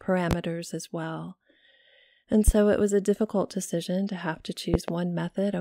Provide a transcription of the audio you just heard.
parameters as well. And so it was a difficult decision to have to choose one method